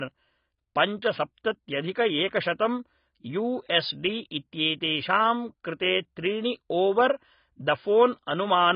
पञ्चसप्तत्यधिकएकशतं U S D इत्येतेषां कृते त्रीणि ओवर् द फोन् अनुमानं